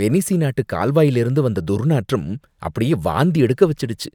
வெனிஸி நாட்டு கால்வாயிலேந்து வந்த துர்நாற்றம் அப்படியே வாந்தி எடுக்க வச்சிடுச்சு.